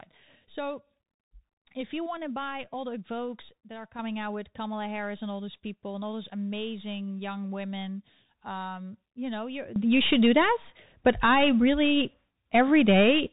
So if you want to buy all the Vogues that are coming out with Kamala Harris and all those people and all those amazing young women, um, you know, you you should do that. But I really every day